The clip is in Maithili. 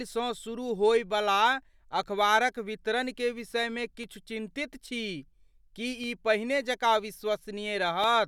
शुरू होबयवला अखबारक वितरणके विषयमे किछु चिन्तित छी। की ई पहिने जकाँ विश्वसनीय रहत?